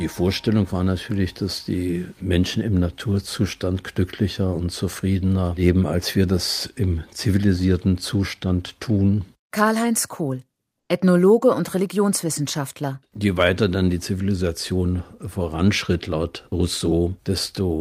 Die Vorstellung war natürlich, dass die Menschen im Naturzustand glücklicher und zufriedener leben, als wir das im zivilisierten Zustand tun. Karl-Heinz Kohl, Ethnologe und Religionswissenschaftler. Je weiter dann die Zivilisation voranschritt, laut Rousseau, desto